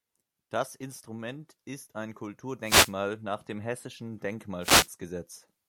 Das Instrument ist ein Kulturdenkmal nach dem Hessischen Denkmalschutzgesetz.